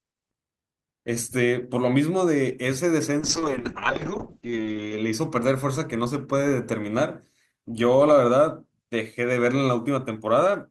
Este, por lo mismo de ese descenso en algo que le hizo perder fuerza que no se puede determinar, yo la verdad dejé de verla en la última temporada.